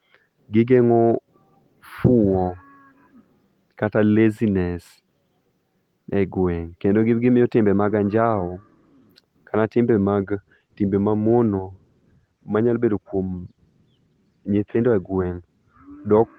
gigeng'o fuwo kata laziness ei gweng' kendo gimiyo timbe mag anjawo kata timbe ma mono manyalo bedo kuom nyithindo e gweng' dok